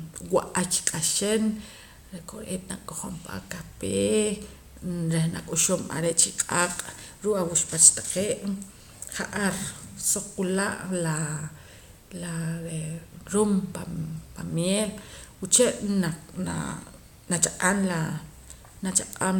wa'ak q'axin kore'eet nakojom pa akapee reh nak'uxum are' chii q'aaq' ruu' awuxpach taqee' ja'ar suq wila' laa la reh rum paa pam mieel wuche' na naa chaq'aam la na chaq'aam